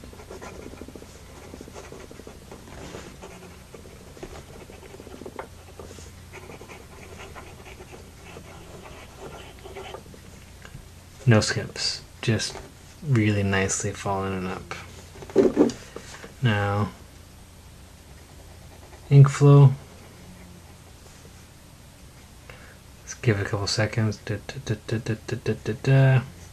No skips, just really nicely fallen and up. Now, ink flow. Let's give it a couple seconds. Da, da, da,